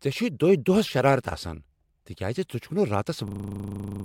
ژےٚ چھے دوٚہۍ دۄہس شرارت آسان تکیٛازِ ژٕ چھکھ نہٕ راتس